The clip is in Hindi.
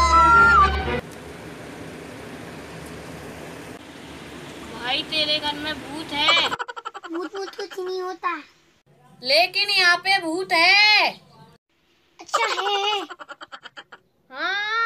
तेरे घर में भूत है भूत भूत कुछ नहीं होता लेकिन यहाँ पे भूत है अच्छा है